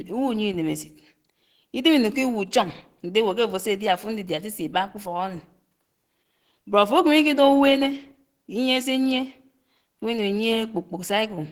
uwuh'uyié ínémésit, ídém ínuk'uwuchóñ ntéwò k'áfò ásédiá áfud ndidiá sisibá k'ufók ádé. Bót áfo ákimik'ídó unwéné íyiéhé séyié, ákiminuk iyié kpok kpok cycle,